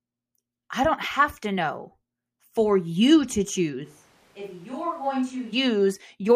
I don't have to know for you to choose if you're going to use your